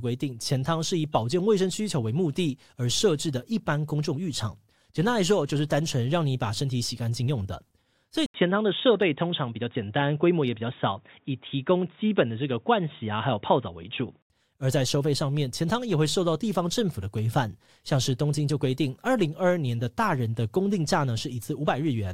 规定，钱汤是以保健卫生需求为目的而设置的一般公众浴场。简单来说，就是单纯让你把身体洗干净用的。所以钱汤的设备通常比较简单，规模也比较小，以提供基本的这个盥洗啊，还有泡澡为主。而在收费上面，钱汤也会受到地方政府的规范，像是东京就规定，二零二二年的大人的公定价呢是一次五百日元，